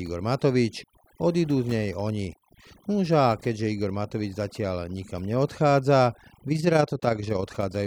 Igor Matovič, odídu z nej oni. Nuža, keďže Igor Matovič zatiaľ nikam neodchádza, vyzerá to tak, že odchádzajú